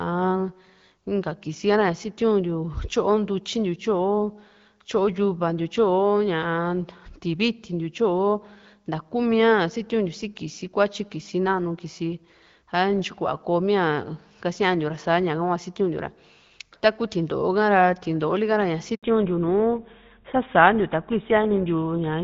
ñaa inka kisi ka ra ña sitiuntiu tyóo ntutyintiu tyóo tyóo yuvantiu tyóo ña´a tvitintiu tyóo ntakúmia sitiuntiu sí kisi kuatyi kisi nanu kisi a ntyi kua kóomia kasintiu ra sá ñaha hua sitiuntiu taku tinto´o ka´ra tinto´o lika ra ña sintiuntiu nú sa´santiu takui sianintiu ña